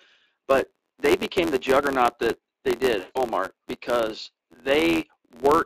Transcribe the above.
But they became the juggernaut that they did, Walmart, because they worked